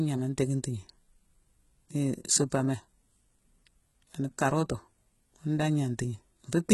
ignama nthéckine thigné, dhi isupamé, karoto, yune dan igna thigné. Ifu